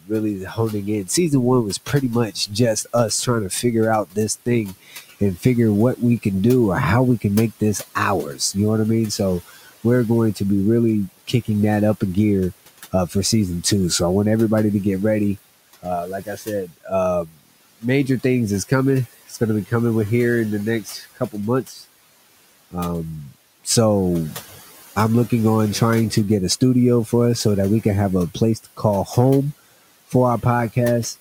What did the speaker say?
really honing in. Season one was pretty much just us trying to figure out this thing and figure what we can do or how we can make this ours. You know what I mean? So we're going to be really kicking that up a gear uh, for season two. So I want everybody to get ready. Uh, like I said, um, major things is coming. It's going to be coming with here in the next couple months. Um, so I'm looking on trying to get a studio for us so that we can have a place to call home for our podcast.